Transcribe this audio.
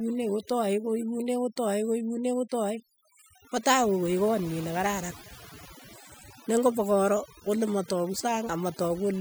kotoe koipune kotoe koipune kotoe koipune kotoe, kotai koeek kootnyi ne nekararan, ne ng'opa koro kole mataku saang amataku